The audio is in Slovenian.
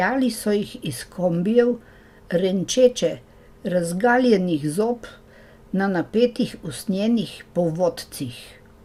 so jih iz kombijev, renčeče, razgaljenih zob, na napetih usnjenih povodcih.